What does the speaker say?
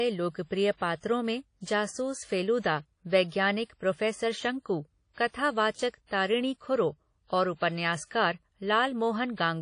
लोकप्रिय पात्रों में जासूस फ़ेलुदा, वैज्ञानिक प्रोफेसर शंकु, कथावाचक तारिणी खुरो और उपन्यासकार लालमोहन